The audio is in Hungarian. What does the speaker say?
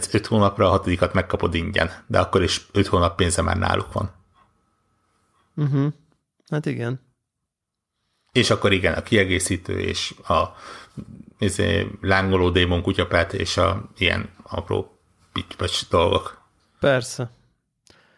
5 hónapra, a hatodikat megkapod ingyen, de akkor is 5 hónap pénze már náluk van. Uh-huh. Hát igen. És akkor igen, a kiegészítő és a izé, lángoló démon kutyapát és a ilyen apró pittypacs dolgok. Persze,